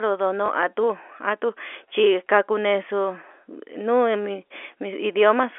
atu atu chí kakunexu nuu enin mis idioma